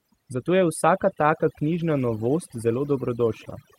Zato je vsaka taka knjižna novost zelo dobrodošla.